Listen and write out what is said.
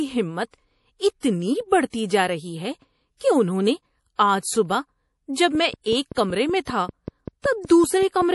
ہمت اتنی بڑھتی جا رہی ہے کہ انہوں نے آج صبح جب میں ایک کمرے میں تھا تب دوسرے کمرے